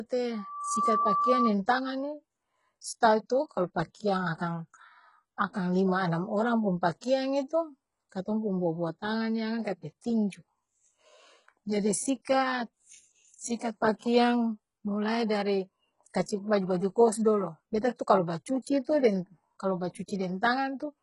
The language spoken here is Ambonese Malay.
sikat'ee sikat pakeang deng tangang ni, s'tau to! Kalo pakiang akang akang-lima anam orang pung pakeang itu, katong pung bua-bua tangang ni akang kaya petinju! Jadi sikat sikat-pakeang, mulai dari kac baju-baju kos dolo, beta tu kalo bacuci tu deng, kalo bacuci deng tangang tu,